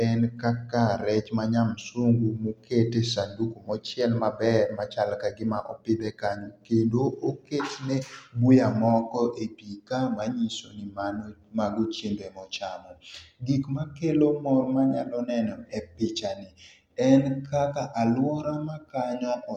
en kaka rech ma nya msungu oket e sanduk mochiel maber machalo kagima opidhe kanyo kendo oketne buya moko e pii ka manyiso ni mago chiembe mochamo. Gik makelo mor manyalo neno e picha ni en kaka aluora makanyo